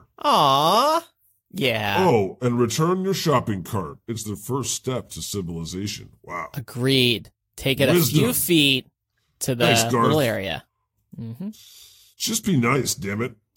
Aw. Yeah. Oh, and return your shopping cart. It's the first step to civilization. Wow. Agreed. Take it Wisdom. a few feet to the Thanks, little area. Mm-hmm. Just be nice, damn it.